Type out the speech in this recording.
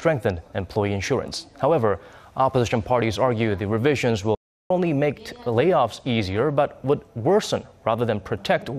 strengthened employee insurance. However, opposition parties argue the revisions will only make layoffs easier, but would worsen rather than protect